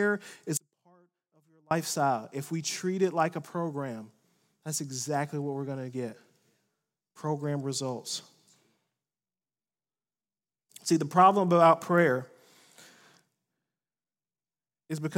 is lifestyle. If we treat it like a program, that's exactly what we're going to get program results. See, the problem about prayer is